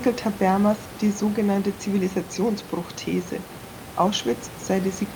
Habermas die sogenannte Zivilisationsbruch-These: Auschwitz sei die